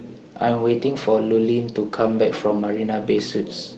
I Am waiting For Lurline to Come Back from Marina Bay Suites